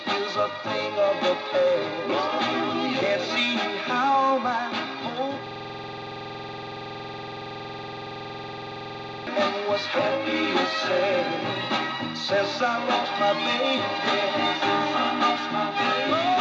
is a thing of the past. Oh, yes. Can't see how my hope's and what's happy is sad. Since I lost my baby.